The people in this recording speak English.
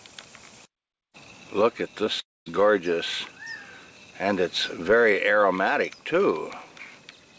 Look at this gorgeous and it's very aromatic too.